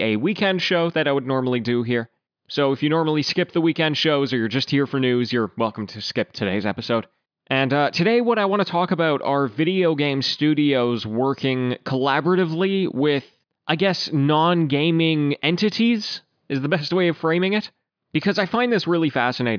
a weekend show that I would normally do here. So if you normally skip the weekend shows or you're just here for news, you're welcome to skip today's episode. And uh, today, what I want to talk about are video game studios working collaboratively with, I guess, non gaming entities, is the best way of framing it. Because I find this really fascinating.